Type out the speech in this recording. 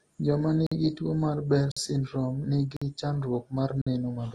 Joma ni gi tuo mar Behr syndrome ni gi chandruok mar neno maber.